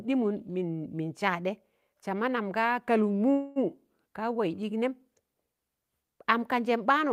ɗimụm min saadẹ sama namga kalụk mụ, ka waiz ik nẹm, am kanjẹm ɓaanụ